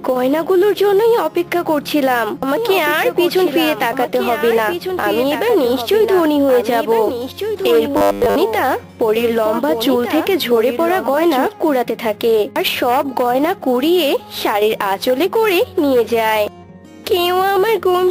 গয়নাগুলোর জন্যই অপেক্ষা করছিলাম আমাকে আর পিছন ফিরে তাকাতে হবে না আমি এবার নিশ্চয়ই ধনী হয়ে যাব এরপর বনিতা পরীর লম্বা চুল থেকে ঝরে পড়া গয়না কুড়াতে থাকে আর সব গয়না কুড়িয়ে শাড়ির আঁচলে করে নিয়ে যায় কেউ আমার গম্ভীর